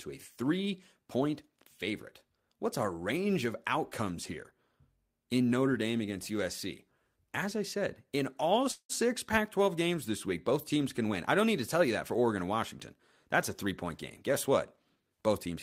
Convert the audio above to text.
to a three point favorite. What's our range of outcomes here in Notre Dame against USC? as I said, in all six Pac 12 games this week, both teams can win. I don't need to tell you that for Oregon and Washington. That's a three point game. Guess what? Both teams